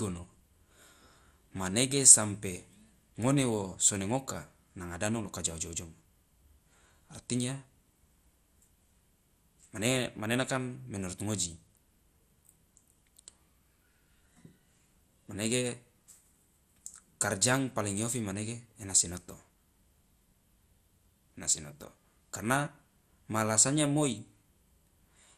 igono manege sampe ngone wo sonengoka nanga danongo lo kajo ojo- ojomo artinya mane manenakan menurut ngoji manege karjang paling iofi manege ena sinoto ena sinoto karna ma alasannya moi